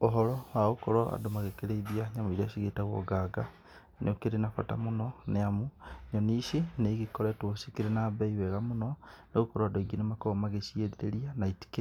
Ũhoro wa gũkorwo andũ magĩkĩrĩithia nyamũ iria cigĩtagwo nganga, nĩ ũkĩrĩ na bata mũno nĩ amu, nyoni ici nĩ igĩkoretwo cikĩrĩ na bei wega mũno nĩ gũkorwo andũ aingĩ nĩ makoragwo magĩciĩrirĩria na itikĩrĩ